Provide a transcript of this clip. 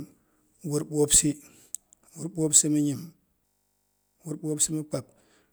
wur bwopsi, wur bwopsi mi nyim, wur bwopsi mi kpab,